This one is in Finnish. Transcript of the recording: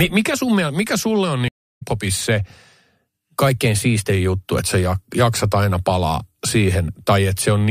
Mi, mikä, sun, mikä sulle on niin hiphopissa se kaikkein siistein juttu, että sä jaksat aina palaa siihen, tai että se on